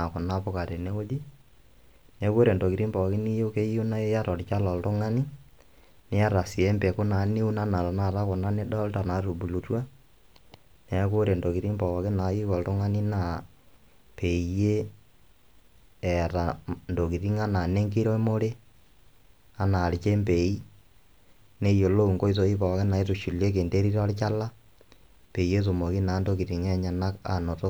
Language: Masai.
kuuna puuka teene wueji, niaku oore intokitin niyieu keyieu naa iata olchala oltung'ani, niata sii empeku niun enaa kuuna tanakata nidol teene natubulutua, niaku oore intokitin pooki naayieu oltung'ani naa peyie eeta intokitin enaa inenkiremore, enaa ilkembei, neyiolou inkoitoi pooki naitushulieki enterit olchala, peyie etumoki naa inntokitin enyenak